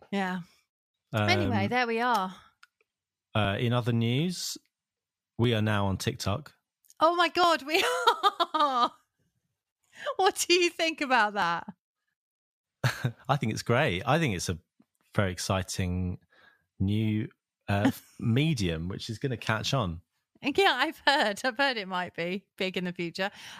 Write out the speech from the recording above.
Yeah. Um, anyway, there we are. Uh, in other news, we are now on TikTok. Oh my God, we are. what do you think about that? I think it's great. I think it's a very exciting new uh, medium which is going to catch on. Yeah, I've heard. I've heard it might be big in the future.